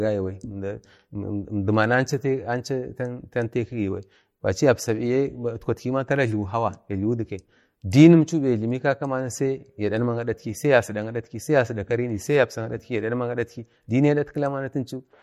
əmd bani ancha taikigi bai kwachi yapsa biye itkwatki pira ajiliwi hawa ya jliwi dikai, Dinimctau, abi yajlima kaka ba sai yapsa kadatki sai yasida karini, sai yapsa adatki dinin adatkman atinchu